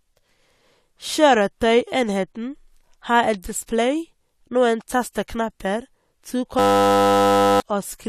Kjøretøyenheten har et display, noen tasteknapper, to og